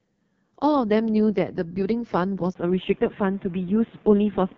all of them knew that the Building Fund was a restricted fund to be used only for